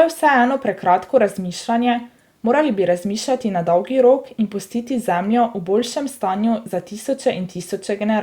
je vseeno prekratko razmišljanje, morali bi razmišljati na dolgi rok in pustiti Zemljo v boljšem stanju za tisoče in tisoče